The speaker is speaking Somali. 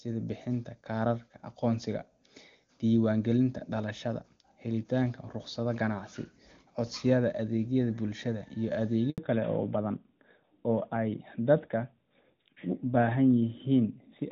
sida bixinta kaararka aqoonsiga, diiwaangelinta dhalashada, helitaanka rukhsadaha ganacsi, codsiyada adeegyada bulshada, iyo adeegyo kale oo badan oo ay dadka u baahanyihiin si